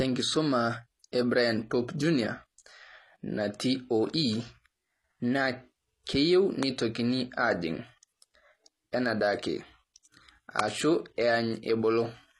enkisuma e BrianPopJr nati OE, naa keyiew neitokini aajing' anaadake, ashu eany ebolo.